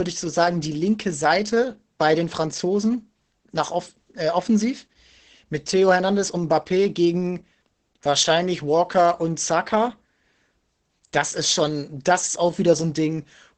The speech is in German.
würde ich so sagen, die linke Seite bei den Franzosen nach off äh, offensiv mit Theo Hernandez und Mbappé gegen wahrscheinlich Walker und Saka. Das ist schon, das ist auch wieder so ein Ding.